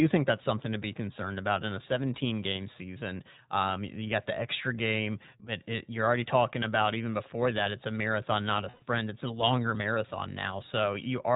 think that's something to be concerned about in a 17 game season. Um, you got the extra game, but it, you're already talking about even before that, it's a marathon, not a sprint. It's a longer marathon now. So you already